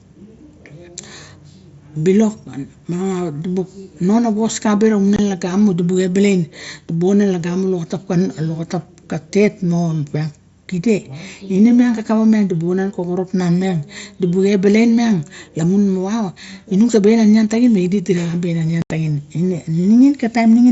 bilok miang a non a wos kabe rawa unan lagamo xa loxotap ka twt mon opa ine niang dubu onan koxorop nan dibu abalain lamun mo wa inung taba en a niang taxin me idi dira xa ba en